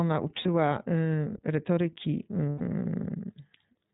ona uczyła e, retoryki mm,